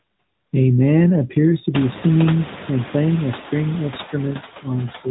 A man appears to be singing and playing a string instrument on